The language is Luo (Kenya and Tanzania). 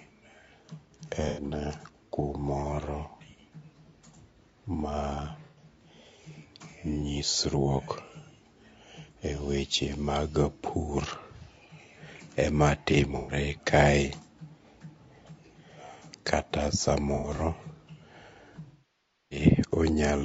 kumoro ma nyisruok e weche mag pur ema timore kae. Kata samoro